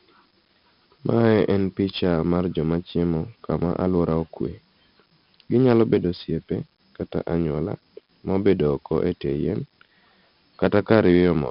Mae en picha mar joma chiemo kama aluora okue. Ginyalo bedo osiepe kata anyuola mobedo oko e tie yien. Kata kar yueyo